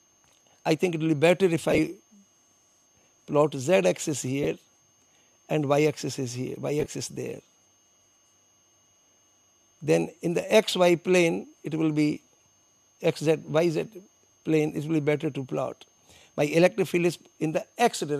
I think it will be better if I plot z axis here and y axis is here, y axis there then in the xy plane it will be xz, yz plane it will be better to plot. My electric field is in the x